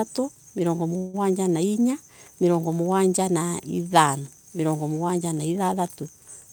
ithatu mirongo mugwanja na inya, mirongo mugwanja na ithano, mirongo mugwanja na ithathatu,